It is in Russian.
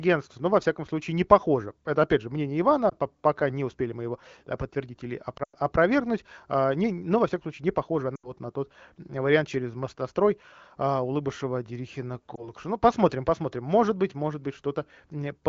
агентств, но ну, во всяком случае не похоже. Это опять же мнение Ивана, по пока не успели мы его подтвердить или опро опровергнуть, э, но ну, во всяком случае не похоже, она вот на тот вариант через мостострой э, Улыбышева, Дерихина, Колокша. Ну посмотрим, посмотрим. Может быть, может быть что-то